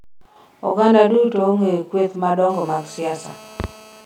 oganda duto ong'eyo kueth madongo mag siasa